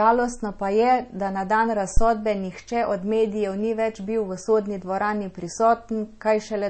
Žalostno pa je, da na dan razsodbe nihče od medijev ni več bil v sodni dvorani prisoten, kaj šele